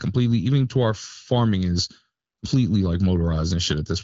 completely, even to our farming is completely like motorized and shit at this